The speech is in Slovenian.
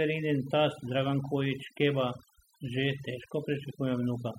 Severinin tast Dragan Kojić Keba že težko pričakuje vnuka.